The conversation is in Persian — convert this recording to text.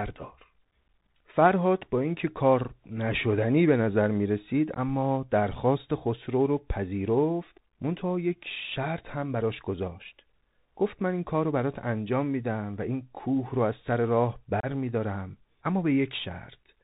بردار فرهاد با اینکه کار نشدنی به نظر می رسید اما درخواست خسرو رو پذیرفت منتها یک شرط هم براش گذاشت گفت من این کار رو برات انجام میدم و این کوه رو از سر راه بر می دارم اما به یک شرط